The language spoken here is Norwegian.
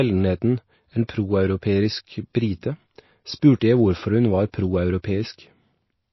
sjeldenheten - en proeuropeisk brite - spurte jeg hvorfor hun var proeuropeisk.